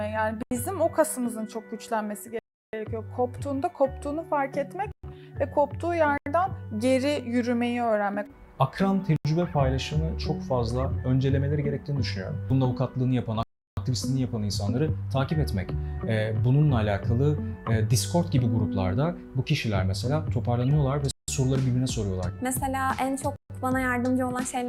Yani bizim o kasımızın çok güçlenmesi gerekiyor. Koptuğunda koptuğunu fark etmek ve koptuğu yerden geri yürümeyi öğrenmek. Akran tecrübe paylaşımı çok fazla öncelemeleri gerektiğini düşünüyorum. Bunun avukatlığını yapan, aktivistliğini yapan insanları takip etmek. E, bununla alakalı e, Discord gibi gruplarda bu kişiler mesela toparlanıyorlar ve soruları birbirine soruyorlar. Mesela en çok bana yardımcı olan